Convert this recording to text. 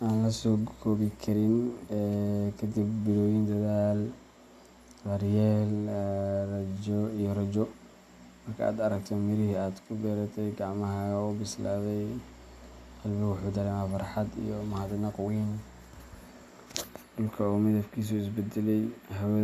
la soo koobi karin! Ka dib bilooyin dadaal, daryeel, iyo rajo, marka aad aragto mirihii aad ku beeratay gacmahaaga oo bislaaday, qalbigu wuxuu dareemaa farxad iyo mahadnaq weyn. Dhulka oo midabkiisu is beddelay, hawada